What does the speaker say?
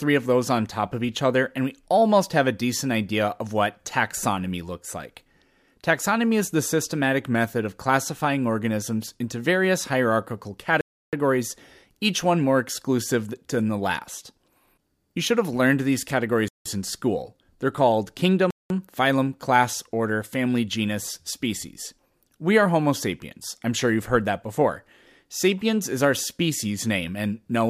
three of those on top of each other, and we almost have a decent idea of what taxonomy looks like. Taxonomy is the systematic method of classifying organisms into various hierarchical categories, each one more exclusive than the last. You should have learned these categories in school. They're called kingdom, phylum, class, order, family, genus, species. We are Homo sapiens. I'm sure you've heard that before. Sapiens is our species name, and no,